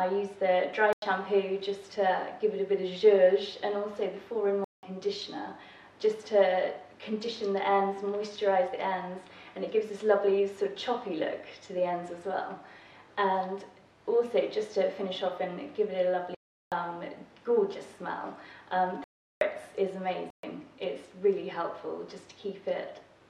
I use the dry shampoo just to give it a bit of zhuzh and also the 4-in-1 conditioner just to condition the ends, moisturise the ends and it gives this lovely sort of choppy look to the ends as well and also just to finish off and give it a lovely um, gorgeous smell um, the spritz is amazing it's really helpful just to keep it